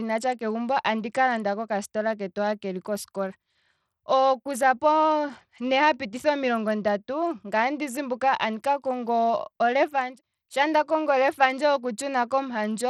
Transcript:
andika landa kokasitola ketu ha keli kosikola, okuza pone hapititha omilongo ndatu, ngaye andi zimbuka ndika konge olefa handje, shaa nda kongo olefa handje hoku tshuna